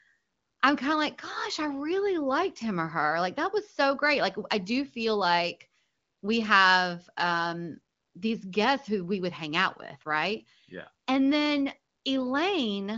I'm kind of like, gosh, I really liked him or her. Like that was so great. Like I do feel like we have um these guests who we would hang out with, right? Yeah. And then Elaine,